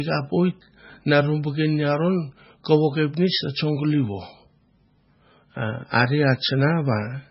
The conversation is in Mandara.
i aron kovo kepnets ta tsongalivo a are a tsang v